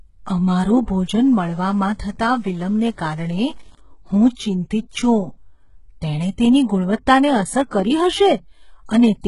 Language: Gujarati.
અમારું ભોજન મળવામાં થતા વિલંબને કારણે હું ચિંતિત છું. તેણે તેની ગુણવત્તાને અસર કરી હશે અને